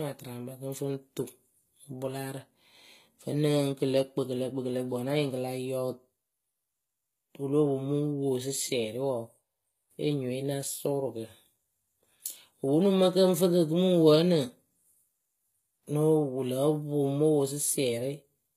mɨ atɨraŋpǝ kɨ ŋ́ fɨ ŋ́ toŋ mɨ bʊlaarǝ vǝ́nɨŋ kɨ lǝ kpɨ kɨ lǝ kpɨ kɨ lǝ kpɨ wǝ́ na nyɩŋ kɨ la yɔɔ wɨ lóo poŋ mɨ ŋ́ wo siɩsiɛrɩ wǝǝ eniyǝ we na sʊʊrʊ kɨ wɨ ponu mɨ mɨ kɨ ŋ́ fɨ kɨ kɨ mɨ ŋ wo ǝnɨ nóo wɨ lóo poŋ mɨ wo sɩsiɛrɩ